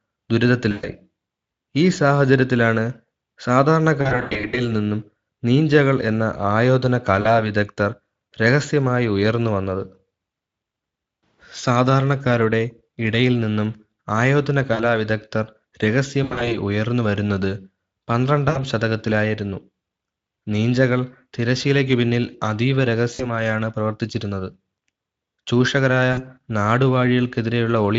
ദുരിതത്തിലായി ഈ സാഹചര്യത്തിലാണ് സാധാരണക്കാരുടെ ഇടയിൽ നിന്നും നീഞ്ചകൾ എന്ന ആയോധന കലാവിദഗ്ധർ രഹസ്യമായി ഉയർന്നു വന്നത് സാധാരണക്കാരുടെ ഇടയിൽ നിന്നും ആയോധന കലാവിദഗ്ധർ രഹസ്യമായി ഉയർന്നുവരുന്നത് പന്ത്രണ്ടാം ശതകത്തിലായിരുന്നു നീഞ്ചകൾ തിരശീലയ്ക്ക് പിന്നിൽ അതീവ രഹസ്യമായാണ് പ്രവർത്തിച്ചിരുന്നത് ചൂഷകരായ നാടുവാഴികൾക്കെതിരെയുള്ള